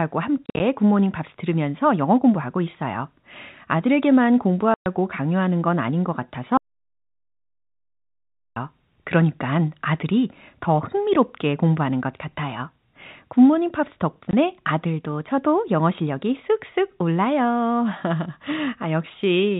함께 굿모닝 팝스 들으면서 영어 공부하고 있어요. 아들에게만 공부하라고 강요하는 건 아닌 것 같아서 그러니까 아들이 더 흥미롭게 공부하는 것 같아요. 굿모닝 팝스 덕분에 아들도 저도 영어 실력이 쑥쑥 올라요. 아, 역시